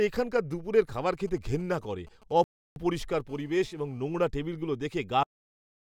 এখানকার দুপুরের খাবার খেতে ঘেন্না করে, অপরিষ্কার পরিবেশ এবং নোংরা টেবিলগুলো দেখে গা করে।